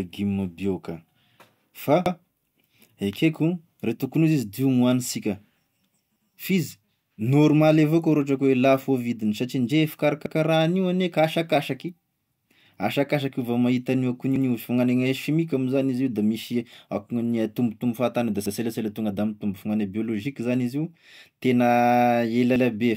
legumes bio ka, fa ekeko, raha e tokony ho izy de io gn'ohanisika, f'izy normaly avao koa raha ohatra ka hoe lafo e vidiny satria ndre e fikarakarana io nge ka asakasaky, asakasaky io vao mahita an'io akon'io fa ngn'ane simika zany izy io de misy hakony aminy mitombotombo fahatany, da selasela tonga da mitombo fa gn'ane biolozika zany izy io tena elabe